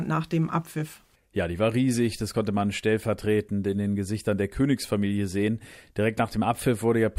nach dem Abpfiff? Ja, die war riesig, das konnte man stellvertretend in den Gesichtern der Königsfamilie sehen. Direkt nach dem Abpfiff wurde ja